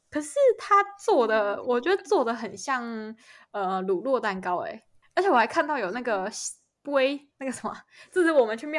可是它做的我觉得做的很像呃乳酪蛋糕哎，而且我还看到有那个杯那个什么，就是我们去庙